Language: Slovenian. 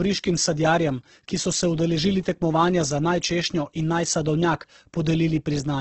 briškim sadjarjem, ki so se udeležili tekmovanja za naj češnjo in naj sadovnjak, podelili priznanja.